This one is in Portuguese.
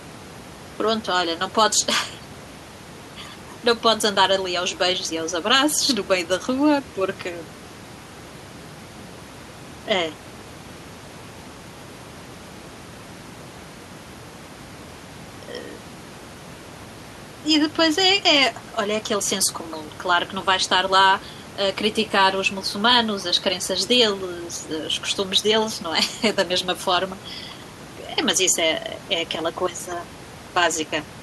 Pronto, olha, não podes, não podes andar ali aos beijos e aos abraços no meio da rua, porque é. E depois é, é, olha, é aquele senso comum. Claro que não vais estar lá a criticar os muçulmanos, as crenças deles, os costumes deles, não é? É da mesma forma. É, mas isso é, é aquela coisa básica.